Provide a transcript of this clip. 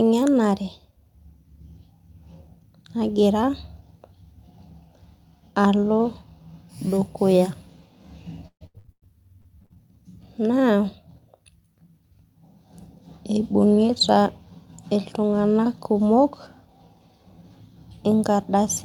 enkitengenare nagira alo dukuya. Naa eibungita iltunganak kumok inkrdasini